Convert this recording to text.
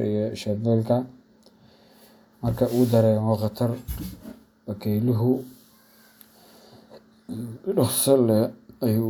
iyo shabeelka. Marka uu dareemo khatar, bakayluhu si dhaqso leh ayuu